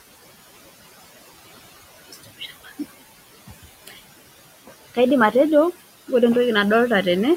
Kaidim atejo ore entoki nadolita tene